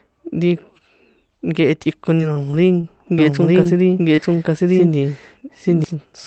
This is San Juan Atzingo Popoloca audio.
Ri nkehe tꞌikoni o̱ ri nkehe chrónka sin ri sin nti